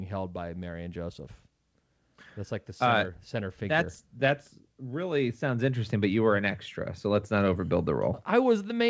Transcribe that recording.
held by Mary and Joseph. That's like the uh, center uh, center figure. That's that's really sounds interesting, but you were an extra, so let's not overbuild the role. I was the main